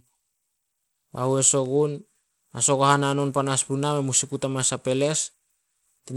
hahois o gun, hasagohan hanon panas puna, men mu sikut amamas ai peles, tin